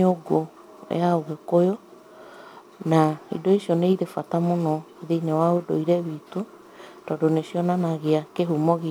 nyũngũ ya ũgĩkũyũ. Na indo icio nĩ irĩ na bata mũno thĩinĩ wa ũndũire witũ tondũ nĩ cionanagia kĩhumo